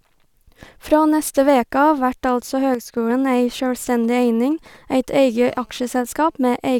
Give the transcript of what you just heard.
Frå neste veke av vert altså høgskulen ei sjølvstendig eining, eit eige aksjeselskap med